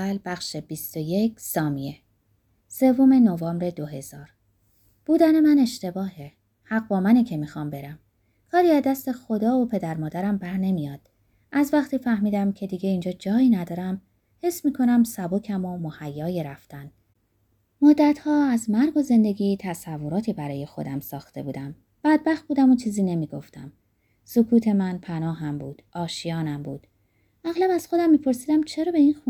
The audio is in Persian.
بخش 21 سامیه سوم نوامبر 2000 بودن من اشتباهه حق با منه که میخوام برم کاری از دست خدا و پدر مادرم بر نمیاد از وقتی فهمیدم که دیگه اینجا جایی ندارم حس میکنم سبکم و محیای رفتن مدتها از مرگ و زندگی تصوراتی برای خودم ساخته بودم بدبخت بودم و چیزی نمیگفتم سکوت من پناهم بود آشیانم بود اغلب از خودم میپرسیدم چرا به این